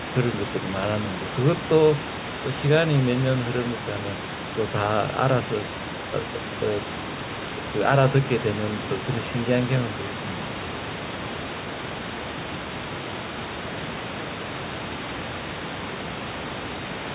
그런 것들이 많았는데 그것도 또 시간이 몇 년 흐르니까는 또 다 알아서 어, 어, 그 알아듣게 되는 또 그런 신기한 경험도 했습니다.